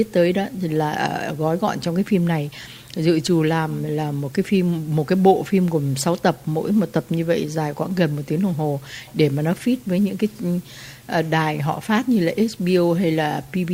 tới đó là à, gói gọn trong cái phim này dự trù làm là một cái phim một cái bộ phim gồm 6 tập mỗi một tập như vậy dài khoảng gần một tiếng đồng hồ để mà nó fit với những cái à, đài họ phát như là HBO hay là